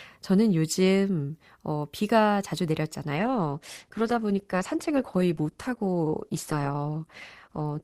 저는 요즘, 어, 비가 자주 내렸잖아요. 그러다 보니까 산책을 거의 못하고 있어요. 어,